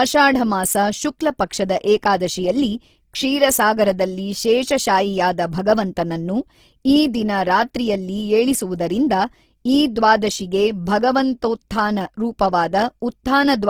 ಆಷಾಢಮಾಸ ಶುಕ್ಲ ಪಕ್ಷದ ಏಕಾದಶಿಯಲ್ಲಿ ಕ್ಷೀರಸಾಗರದಲ್ಲಿ ಶೇಷಶಾಯಿಯಾದ ಭಗವಂತನನ್ನು ಈ ದಿನ ರಾತ್ರಿಯಲ್ಲಿ ಏಳಿಸುವುದರಿಂದ ಈ ದ್ವಾದಶಿಗೆ ಭಗವಂತೋತ್ಥಾನ ರೂಪವಾದ ಉತ್ಥಾನದ್ವಾದಶೀ